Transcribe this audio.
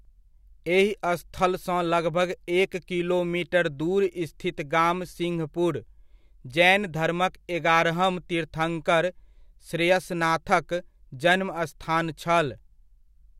एहि स्थलसँ लगभग एक किलोमीटर दूर स्थित गाम सिंहपुर, जैन धर्मक एगारहम तीर्थंकर श्रेयसनाथक जन्मस्थान छल।